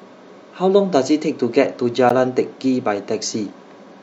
How Long Does IT Take to get to Jalan Teck Kee By Taxi